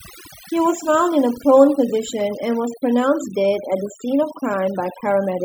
he was found in a prone position and was pronounced dead at the scene of crime by paramedics